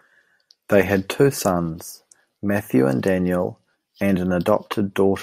They had two sons, Matthew and Daniel, and an adopted daughter,